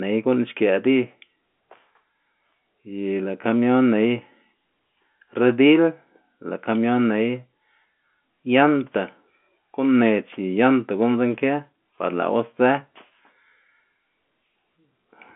ney gu'n xkë' di y lë' kamion ney redil, lë' kamion ney yanta gu'n nec̲h̲ y yanta gu'n zinkë par lë'wu sdzë.